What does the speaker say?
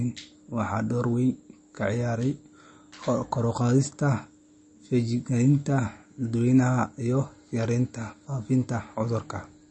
waxay door weyn ka ciyaareen kor u qaadista feejignaanta dadweynaha iyo yareynta faafitaanka cudurka.